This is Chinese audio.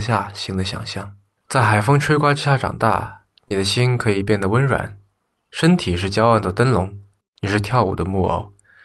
下新的想象，在海风吹刮之下长大，你的心可以变得温软，身体是骄傲的灯笼。你是跳舞的木偶，